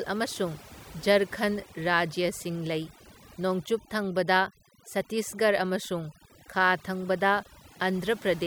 ꯑꯃꯁꯨꯡ ꯓꯔꯈꯟ ꯔꯥꯖ꯭ꯌꯁꯤꯡ ꯂꯩ, ꯅꯣꯡꯆꯨꯞ ꯊꯪꯕꯗ ꯁꯠꯇꯤꯁꯒꯔ ꯑꯃꯁꯨꯡ ꯈꯥ ꯊꯪꯕꯗ ꯑꯟꯙ꯭ꯔ ꯄ꯭ꯔꯗꯦꯁ